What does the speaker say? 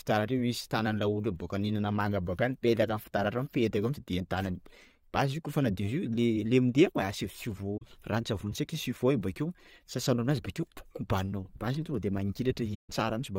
fitaratra io misy tanan'ny laolo bôka nihinana manga bakany mipetaka amin'ny fitaratra eo, mipetaka eo mintsy dian'ny tanany io, basy izy io kôfa hanadio izy io le- lemondemo e! _x000D_ Asivosivo ranon-tsavony tsainky chifon io bakeo; sasanao anazy; bakeo kobaninao, basy iny tonga de mangilatra hitany tsara mintsy